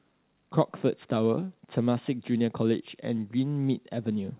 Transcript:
Crockfords Tower Temasek Junior College and Greenmead Avenue